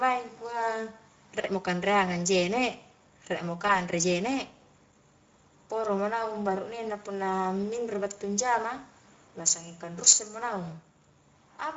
mae angkua, rie mo kanreangang jene', rie mo kanre jene' poro mo naung baru'nengna punna minroi battu anjama, na sanging kanrussengmo naung, apa